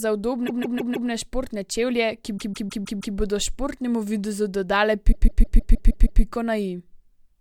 za udobne športne čevlje, ki bodo športnemu videzu dodale piko na i.